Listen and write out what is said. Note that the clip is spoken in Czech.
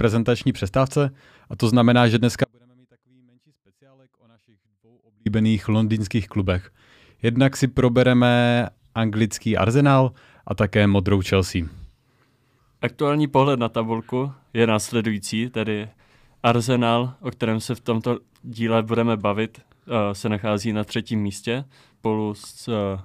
reprezentační přestávce a to znamená, že dneska oblíbených londýnských klubech. Jednak si probereme anglický arzenál a také modrou Chelsea. Aktuální pohled na tabulku je následující, tedy Arsenal, o kterém se v tomto díle budeme bavit, eh, se nachází na třetím místě. Polu s eh,